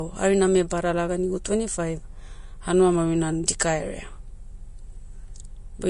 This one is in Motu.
Hari name bada laganigu tweni five, hanua maurinan dika erea.